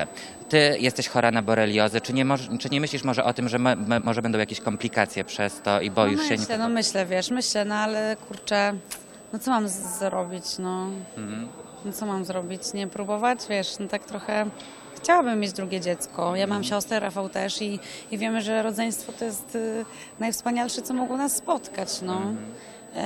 Ty jesteś chora na boreliozę, czy nie, czy nie myślisz może o tym, że może będą jakieś komplikacje przez to i boisz no się? Myślę, no myślę, wiesz, myślę, no ale kurczę, no co mam zrobić, no? Mhm. No co mam zrobić? Nie próbować, wiesz, no tak trochę chciałabym mieć drugie dziecko. Ja mam mhm. siostrę, Rafał też i, i wiemy, że rodzeństwo to jest y, najwspanialsze, co mogło nas spotkać. No. Mhm.